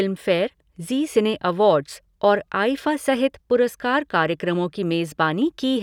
Filmfare, Zee Cine Awards और IIFA सहित पुरस्कार कार्यक्रमों की मेज़बानी की